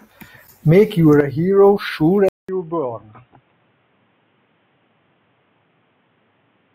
Make you're a hero sure as you're born!